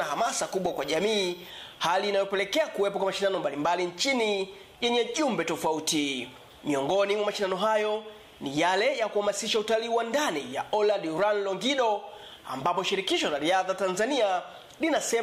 na hamasa kubwa kwa jamii, hali inayopelekea kuwepo kwa mashindano mbalimbali nchini yenye jumbe tofauti. Miongoni mwa mashindano hayo ni yale ya kuhamasisha utalii wa ndani ya Ola Duran Longido, ambapo shirikisho la riadha Tanzania linasema